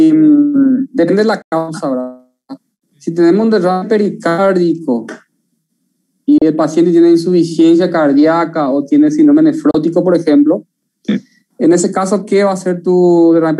mm, depende de la causa, ¿verdad? si tenemos un derrame pericárdico y el paciente tiene insuficiencia cardíaca o tiene síndrome nefrótico, por ejemplo, en ese caso, ¿qué va a ser tu derrame